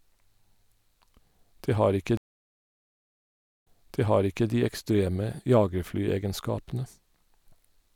Det har ikke de ekstreme jagerflyegenskapene.